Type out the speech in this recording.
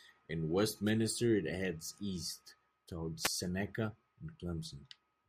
In Westminster, it heads east toward Seneca and Clemson.